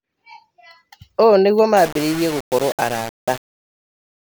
Ũũnĩguo maambĩrĩirie gũkorwo arata